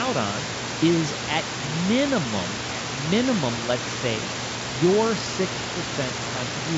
out on is at minimum, at minimum, let's say, your 6% contribution.